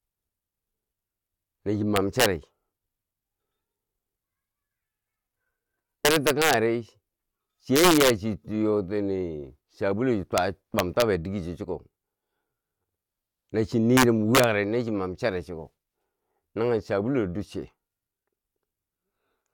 na chi man chari, chari to kangheri chia iya chi yoti ni- sabulu chi twa twam twabe dige cho chuko na chi nirum wuyakri na chi mam chari chuko, nanghen sabuluro ducce